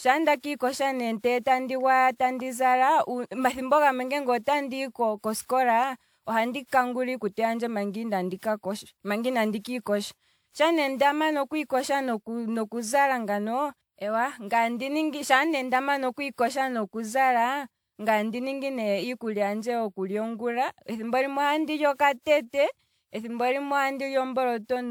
sha nda kiikosha andi gwaya tandi zala, omathimbo gamwe ngee otandi hi kosikola, ohandi kangula iikutu yandje manga inandi ka kosha manga inandi kiikosha, shaa ne ndamana okwiikosha noku zala ngano, eewa shaa ne nda kiikosha nokuzala, ngaye andi ningi ne iikulya yandje yoku lya ongula, ethimbo limwe ohandili okatete, ethimbo limwe ohandi li otea